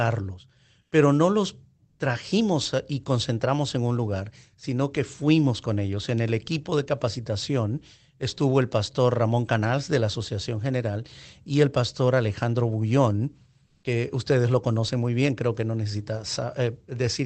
pero no los trajimos y concentramos en un lugar, sino que fuimos con ellos. En el equipo de capacitación estuvo el pastor Ramón Canals de la Asociación General y el pastor Alejandro Bullón, que ustedes lo conocen muy bien, creo que no necesita eh, decir